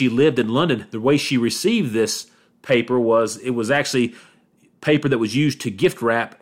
lived in London, the way she received this paper was it was actually paper that was used to gift wrap